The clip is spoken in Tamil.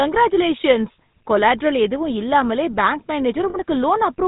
கன்கிராஜுலேஷன்ஸ்! கொலாட்ரல் எதுவும் இல்லாமலே பேங்க் மேனேஜர் உனக்கு லோன் அப்ரூவ்